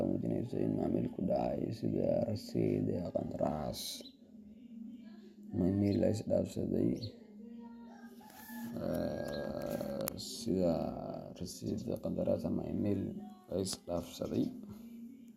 is dhaafsaday.